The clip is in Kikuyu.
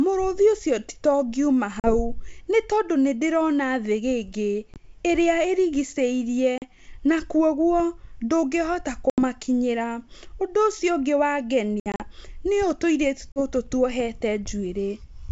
mũrũthi ũcio ti ta ũngiuma hau, nĩ tondũ nĩndĩrona thĩgĩngĩ ĩrĩa ĩrigicĩirie, na kwa ũguo ndũngĩhota kũmakinyĩra, ũndũ ũcio ũngĩ wangenia nĩ ũũ tũirĩtu tũtũ twohete njuĩrĩ.